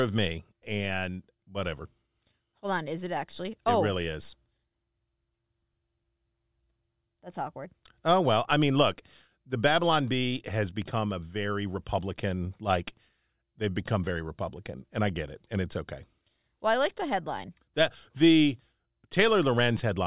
of me and whatever. Hold on, is it actually? Oh, It really is. that's awkward. Oh well, I mean, look, the Babylon Bee has become a very Republican. Like they've become very Republican, and I get it, and it's okay. Well, I like the headline. That the Taylor Lorenz headline